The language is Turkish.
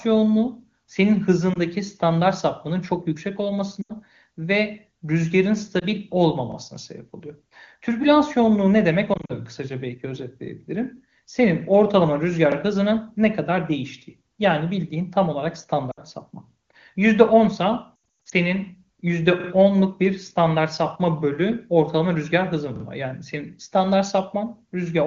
yoğunluğu senin hızındaki standart sapmanın çok yüksek olmasına ve rüzgarın stabil olmamasına sebep oluyor. Türbülans yoğunluğu ne demek onu da bir kısaca belki özetleyebilirim. Senin ortalama rüzgar hızının ne kadar değiştiği. Yani bildiğin tam olarak standart sapma. %10 sa senin Yüzde onluk bir standart sapma bölü ortalama rüzgar hızın var. Yani senin standart sapman rüzgar,